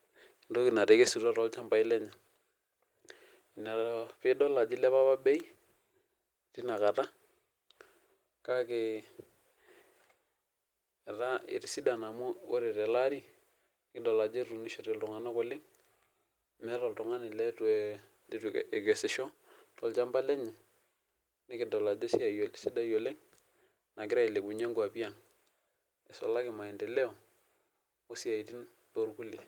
entoki natekesutua tolchamba lenye na pidol ajo ilepea apa bei tinakata kake etisidana amu kidolta ajo atuunishore ltunganak oleng ituekesisho nikidol ajo esiai sidai oleng nagira ailepunye nkwapi aang isulaki maendeleo